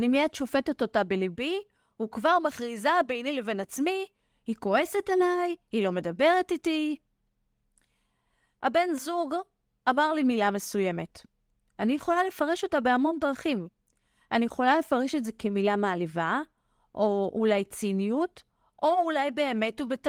מיד שופטת אותה בליבי, וכבר מכריזה ביני לבין עצמי, היא כועסת עליי, היא לא מדברת איתי, הבן זוג אמר לי מילה מסוימת. אני יכולה לפרש אותה בהמון דרכים. אני יכולה לפרש את זה כמילה מעליבה, או אולי ציניות, או אולי באמת ובתמים